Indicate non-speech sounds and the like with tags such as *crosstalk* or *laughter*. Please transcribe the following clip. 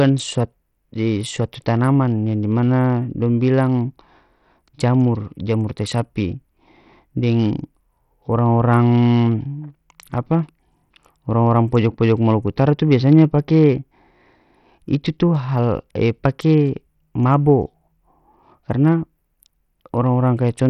*hesitation* suatu tanaman yang di mana dong bilang jamur jamur tai sapi deng orang-orang apa orang-orang pojok pojok maluku utara tu biasanya pake itu tu hal e pake mabo karna orang-orang kaya